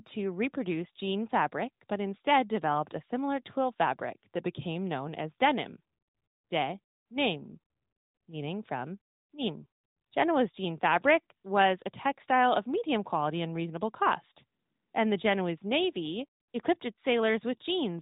to reproduce jean fabric, but instead developed a similar twill fabric that became known as denim, de Nîmes, meaning from Nîmes. Genoa's jean fabric was a textile of medium quality and reasonable cost, and the Genoese navy equipped its sailors with jeans